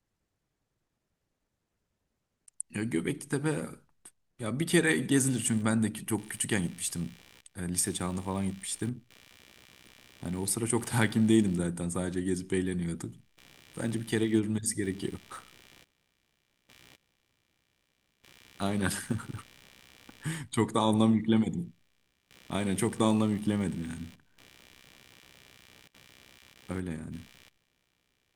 ya Göbekli Tepe Ya bir kere gezilir çünkü ben de kü- çok küçükken gitmiştim. E, Lise çağında falan gitmiştim. Hani o sıra çok da hakim değilim zaten. Sadece gezip eğleniyordum. Bence bir kere görülmesi gerekiyor. Aynen. Çok da anlam yüklemedim. Aynen çok da anlam yüklemedim yani. Öyle yani.